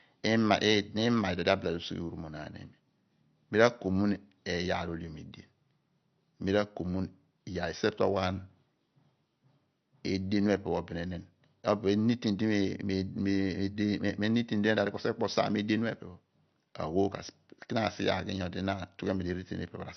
ima di odi abile ko sighe ooruomnaan limi mi ra|ko mun iyaar ohleom edien mi ra|ko mun, except awaghan edien pho epe pho bininin, kobo anything di mi ra anything di erol muolaadi kosighe ku osaam edien pho epe pho. Aghoogh kasighe, na arighe nydi ku atughhemi reten pho ipe pho, ra